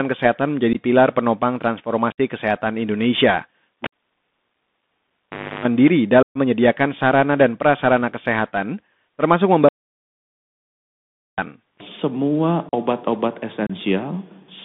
kesehatan menjadi pilar penopang transformasi kesehatan Indonesia. mandiri dalam menyediakan sarana dan prasarana kesehatan, termasuk membangun kesehatan. Semua obat-obat esensial